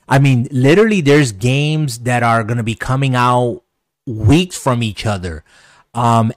I mean, literally there's games that are going to be coming out weeks from each other. Um